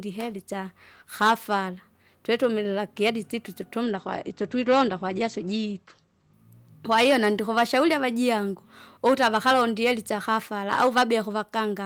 ihera itsya hafara, twitumilila ikihera isyitu tutumila kwa isyotwilonda kwajaso ijitu, kwahiyo nandikuvashauri avajiangu ukuta avakalonde ihera isyakafara au vabie kuvakanga